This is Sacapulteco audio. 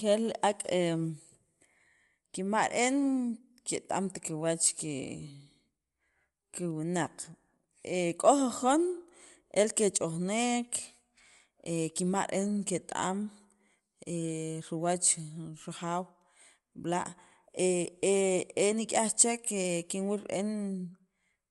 kinejeel ak' em, kinb'aj re'en ket- amt kiwach ki kiwunaq, he k'o jujon e kech'ojnek kinb'aj re'en ket- am riwach rijaw b'la' he e nik'yaj chek, kinwil re'en